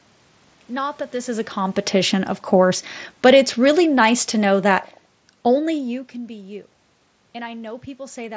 Not that this is a competition, of course, but it's really nice to know that only you can be you. And I know people say